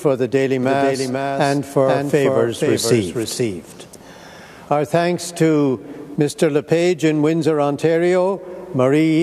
for the daily mass and for favors received. Our thanks to Mr. LePage in Windsor, Ontario, Marie